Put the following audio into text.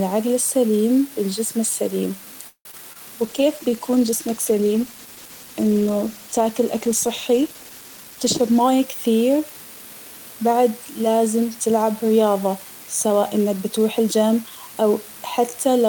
العقل السليم في الجسم السليم ،وكيف بيكون جسمك سليم ،إنه تاكل أكل صحي تشرب ماى كثير، بعد لازم تلعب رياضة سواء إنك بتروح الجيم ،أو حتى لو